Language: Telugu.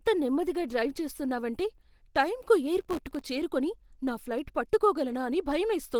నెమ్మదిగా డ్రైవ్ చేస్తున్నావంటే, టైంకు ఎయిర్పోర్ట్కు చేరుకొని, నా ఫ్లైట్ పట్టుకోగలనా అని భయమేస్తోంది.